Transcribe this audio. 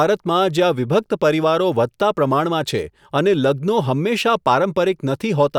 ભારતમાં, જ્યાં વિભક્ત પરિવારો વધતા પ્રમાણમાં છે અને લગ્નો હંમેશા પારંપરિક નથી હોતા,